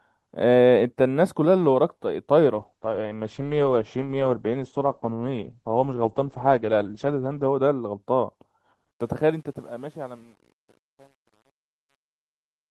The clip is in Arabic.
آه، انت الناس كلها اللي وراك طا- طايره طا- يعني ماشيين 120 140 السرعه القانونيه فهو مش غلطان في حاجه لا الشهاده هند هو ده اللي غلطان تتخيل انت تبقى ماشي على م- ت- تخيل تبقى ماشي 100 او سرعتك